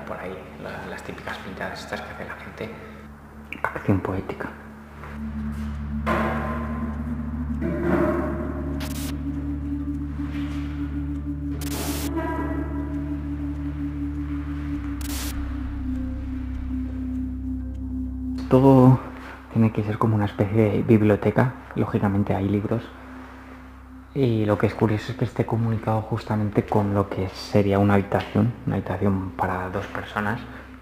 por ahí, las, las típicas pintadas estas que hace la gente. Acción poética. Todo tiene que ser como una especie de biblioteca, lógicamente hay libros y lo que es curioso es que esté comunicado justamente con lo que sería una habitación, una habitación para dos personas.